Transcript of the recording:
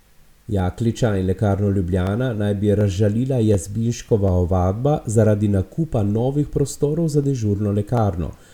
Jakliča in Lekarno Ljubljana naj bi razžalila Jazbinškova ovadba zaradi nakupa novih prostorov za dežurno lekarno,